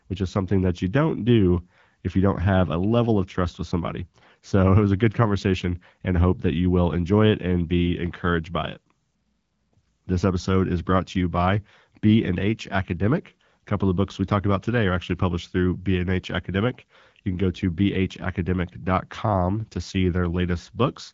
which is something that you don't do if you don't have a level of trust with somebody. So it was a good conversation and I hope that you will enjoy it and be encouraged by it. This episode is brought to you by B&H Academic. A couple of the books we talk about today are actually published through B&H Academic. You can go to bhacademic.com to see their latest books,